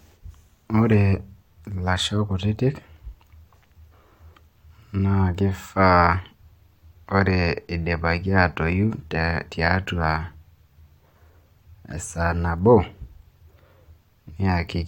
ore ilasho kutitik naa kifaa idipaki aatoiu tiatua esaa nabo niakikisha